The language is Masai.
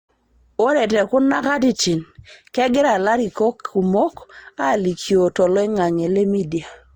Ore te kuna katitin, kegira lalikiorok kumok alikioo toloing'ang'e le media